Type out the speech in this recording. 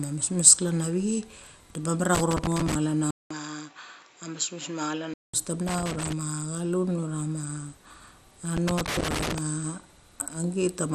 chia mesmes klan ch ve chaia de mamar chia arot ngo, ma chlarchia chama mesmes ma chlan chia mestemna ura ma chalun, ura ma anot, ura ma git